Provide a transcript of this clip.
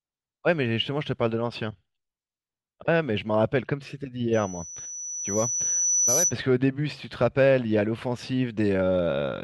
Ouais, mais justement, je te parle de l'ancien. Ouais, mais je m'en rappelle comme si c'était d'hier, moi. Tu vois? Bah ouais, parce qu'au début, si tu te rappelles, il y a l'offensive des, euh,